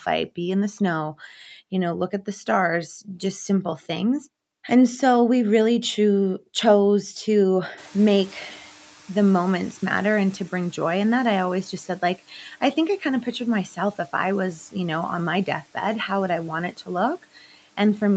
fight, be in the snow, you know, look at the stars, just simple things. And so we really cho- chose to make the moments matter and to bring joy in that. I always just said, like, I think I kind of pictured myself if I was, you know, on my deathbed, how would I want it to look? And for